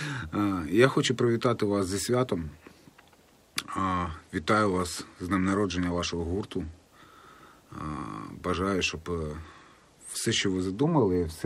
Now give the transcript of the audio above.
Е, я хочу привітати вас зі святом. Е, вітаю вас з днем народження вашого гурту. Бажаю, щоб все, що ви задумали, все,